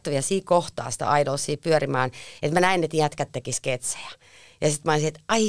laittovia siinä kohtaa sitä Idolsia pyörimään, että mä näin, että jätkät teki sketsejä. Ja sitten mä olisin, että ai